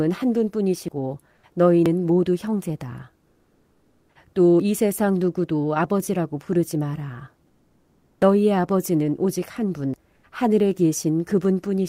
한 분뿐이시고 너희는 모두 형제다. 또 이 세상 누구도 아버지라고 부르지 마라. 너희의 아버지는 오직 한 분, 하늘에 계신 그분뿐이시다.